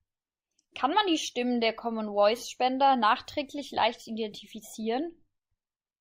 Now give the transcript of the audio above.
Kann man die Stimmen der Common Voice Spender nachträglich leicht identifizieren?